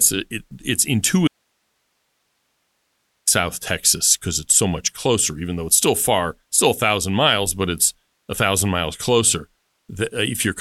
it, it, it's intuitive South Texas because it's so much closer, even though it's still far, still a thousand miles, but it's a thousand miles closer th- uh, if you're